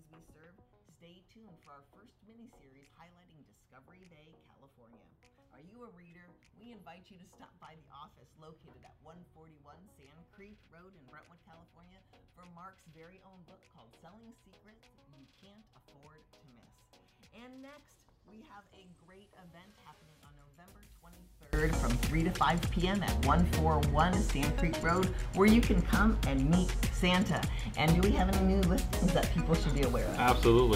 we serve, stay tuned for our first mini-series highlighting Discovery Bay, California. Are you a reader? We invite you to stop by the office located at 141 Sand Creek Road in Brentwood, California for Mark's very own book called Selling Secrets You Can't Afford to Miss. And next, we have a great event happening on November 23rd from 3 to 5 p.m. at 141 Sand Creek Road where you can can come and meet Santa. And do we have any new listings that people should be aware of? Absolutely.